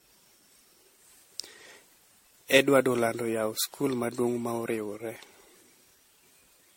Edward olando yao skul maduong' ma oriwre